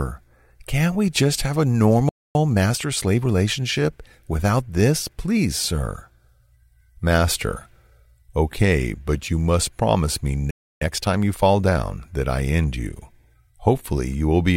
Can't we just have a normal master slave relationship without this, please, sir? Master, okay, but you must promise me next time you fall down that I end you. Hopefully you will be